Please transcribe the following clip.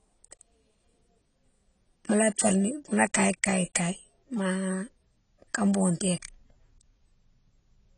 gnodiou, mola kaye kaye kaye ma ka boughou téke